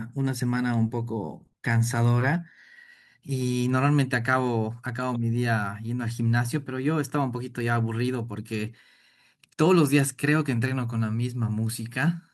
una semana un poco cansadora y normalmente acabo, acabo mi día yendo al gimnasio, pero yo estaba un poquito ya aburrido porque todos los días creo que entreno con la misma música,